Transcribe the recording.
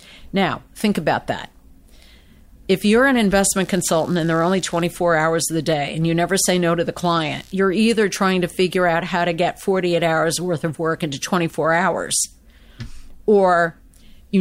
Now, think about that. If you're an investment consultant and there are only 24 hours of the day and you never say no to the client, you're either trying to figure out how to get 48 hours worth of work into 24 hours, or you